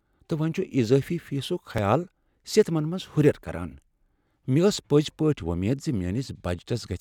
تہٕ وۄنہِ چھٗ اضٲفی فیٖسٗك خیال ستمن منٛز ہرٮ۪ر کران۔ مےٚ ٲس پٕزِ پٲٹھہِ وۄمید ز میٲنِس بجٹس گژھہِ